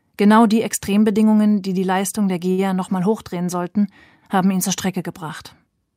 Genau die Extrembedingungen, die die Leistung der Geher nochmal hochdrehen sollten, haben ihn zur Strecke gebracht.